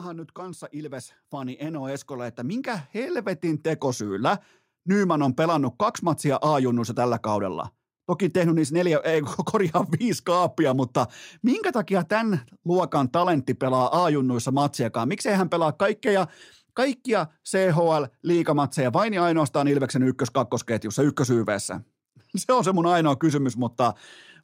nyt kanssa Ilves-fani Eno Eskola, että minkä helvetin tekosyyllä Nyman on pelannut kaksi matsia A-junnuissa tällä kaudella. Toki tehnyt niissä neljä, ei korjaa viisi kaapia, mutta minkä takia tämän luokan talentti pelaa A-junnuissa matsiakaan? Miksei hän pelaa kaikkea kaikkia CHL-liikamatseja vain ja ainoastaan Ilveksen ykkös-kakkosketjussa, ykkös se on se mun ainoa kysymys, mutta